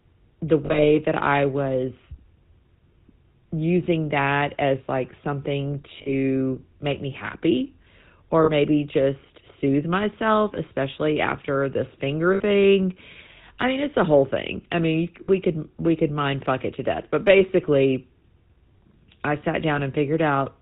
the way that I was using that as like something to make me happy or maybe just soothe myself, especially after this finger thing. I mean, it's a whole thing. I mean, we could we could mind fuck it to death, but basically, I sat down and figured out